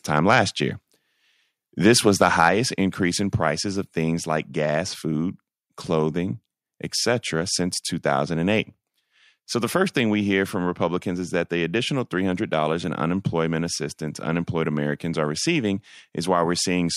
time last year. This was the highest increase in prices of things like gas, food, clothing, etc. since 2008. So the first thing we hear from Republicans is that the additional $300 in unemployment assistance unemployed Americans are receiving is why we're seeing